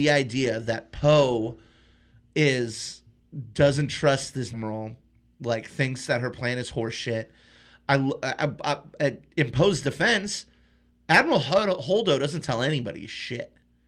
the idea that Poe is doesn't trust this admiral, like thinks that her plan is horseshit. I, I, I, I defense, Admiral Holdo doesn't tell anybody shit,